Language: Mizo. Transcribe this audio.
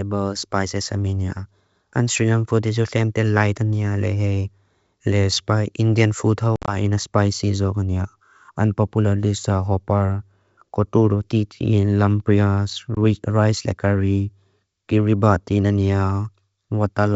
spices ad meam. Sri Lankan food isu tempe light ad meam. Indian food hau isu spicy ad meam. Unpopular dish isu hopper, katoru, titi, lamb prias, rice curry, kiri bati, watala